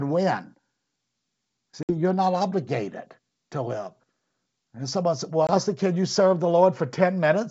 and when. See, you're not obligated to live. And someone said, Well, I said, can you serve the Lord for 10 minutes